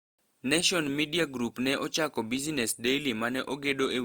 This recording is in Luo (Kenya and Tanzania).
Nation Media Group ne ochako Business Daily mane ogedo e